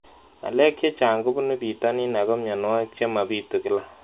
Ng'alek chechang' kopunu pitonin ako mianwogik che mapitu kila